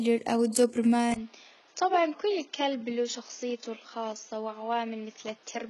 أو الدوبرومان، طبعا كل كلب له شخصيته الخاصة، وعوامل مثل التربية،